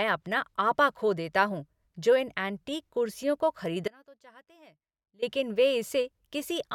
अपना आपा खो देता हूँ जो इन एंटीक कुर्सियों को खरीदना लेकिन वे इसे किसी